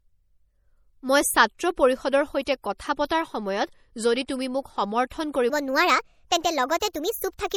মই ছাত্ৰ পৰিষদৰ সৈতে কথা পতাৰ সময়ত যদি তুমি মোক সমৰ্থন কৰিব নোৱাৰা, তেন্তে লগতে তুমি চুপ